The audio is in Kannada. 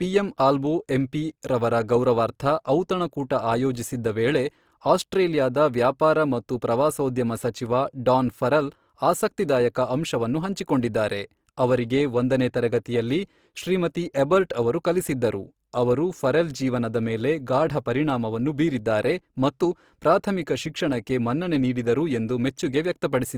P M Albo M P ರವರ ಗೌರವಾರ್ಥ ಔತಣಕೂಟ ಆಯೋಜಿಸಿದ್ದ ವೇಳೆ, ಆಸ್ಟ್ರೇಲಿಯಾದ ವ್ಯಾಪಾರ ಮತ್ತು ಪ್ರವಾಸೋದ್ಯಮ ಸಚಿವ ಡಾನ್ ಫರೆಲ್ ಆಸಕ್ತಿದಾಯಕ ಅಂಶವನ್ನು ಹಂಚಿಕೊಂಡಿದ್ದಾರೆ, ಅವರಿಗೆ ಒಂದನೇ ತರಗತಿಯಲ್ಲಿ ಶ್ರೀಮತಿ ಎಬರ್ಟ್ ಅವರು ಕಲಿಸಿದ್ದರು, ಅವರು ಫರೆಲ್ ಜೀವನದ ಮೇಲೆ ಗಾಢ ಪರಿಣಾಮವನ್ನು ಬೀರಿದ್ದಾರೆ ಮತ್ತು ಪ್ರಾಥಮಿಕ ಶಿಕ್ಷಣಕ್ಕೆ ಮನ್ನಣೆ ನೀಡಿದರು ಎಂದು ಮೆಚ್ಚುಗೆ ವ್ಯಕ್ತಪಡಿಸಿದ್ದಾರೆ.